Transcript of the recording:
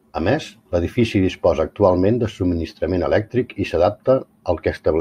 A més, l'edifici disposa actualment de subministrament elèctric i s'adapta al que estableix